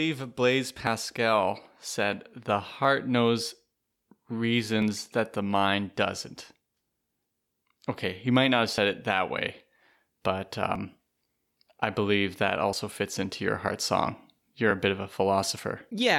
believe Blaise Pascal said, The heart knows reasons that the mind doesn't. Okay, he might not have said it that way, but um, I believe that also fits into your heart song. You're a bit of a philosopher. Yeah,